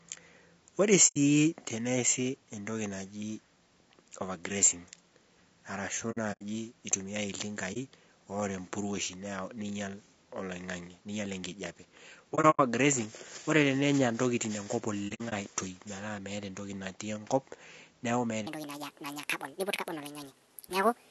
ore sii teensi entoki naji overgrazing nitumia iltinkai oota empuruo. ningial. oloingang'e. Neing'ial enkijiape. ore taa overgrazing ore tenengial intokitin enkop oleng, aitoki metaa meeta entoki enkop. neeku meeta entokij nanya enkop neiput carbon oloingang'e. neeku